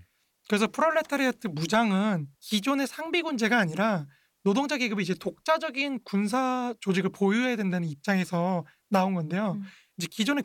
그래서 프롤레타리아트 무장은 기존의 상비군제가 아니라 노동자 계급이 이제 독자적인 군사 조직을 보유해야 된다는 입장에서 나온 건데요. 음. 이제 기존의